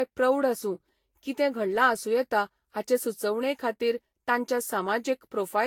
प्रौढ आसूं, कितें घडलां आसूं येता हाचे सुचोवणे खातीर तांच्या समाजीक प्रोफायलांत